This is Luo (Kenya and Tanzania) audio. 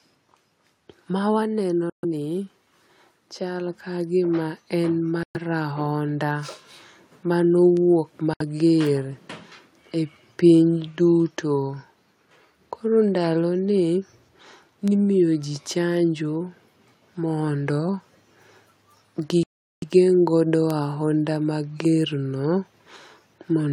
Ma waneno ni chal ka gima en mar ahonda manowuok mager e piny duto. Koro ndalo ni nimiyo ji chanjo mondo gigeng' godo ahonda mager no mondo